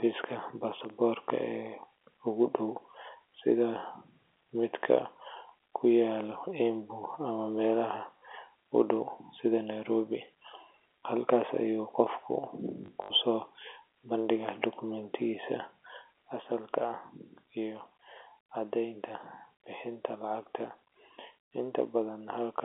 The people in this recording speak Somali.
xafiiska baasaboorka ee ugu dhow, sida midka ku yaalla Embu ama meelaha u dhow sida Nairobi. Halkaas ayuu qofku kusoo bandhigaa dukumentigiisa asalka ah iyo caddaynta bixinta lacagta. Inta badan habkan